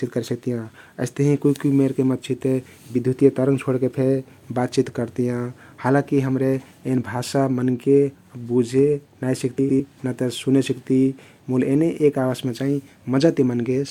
करे सक्तियाँ । अइस्ताहिं कुइ कुइ मेरके मछ्छी ते विधुतिय तरंग छोडके फे बातचित करतियाँ । हालाकी हम्रे एन भाषा मनके बुझे नाई सक्ती न ते सुने सक्ती मुल एने एक आपसमे चाहिं मजती मनके